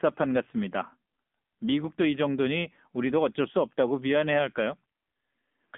복사판 같습니다. 미국도 이 정도니 우리도 어쩔 수 없다고 미안해 할까요?